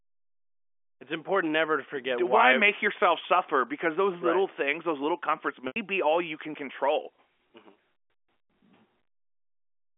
It's important never to forget Do, why. Why make yourself suffer? Because those right. little things, those little comforts may be all you can control. Mm-hmm.